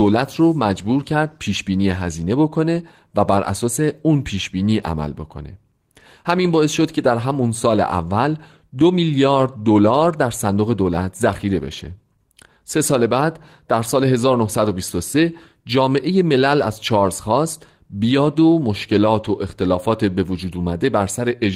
دولت رو مجبور کرد پیش بینی هزینه بکنه و بر اساس اون بینی عمل بکنه. همین باعث شد که در همون سال اول دو میلیارد دلار در صندوق دولت ذخیره بشه. سه سال بعد در سال 1923 جامعه ملل از چارلز خواست بیاد و مشکلات و اختلافات به وجود اومده بر سر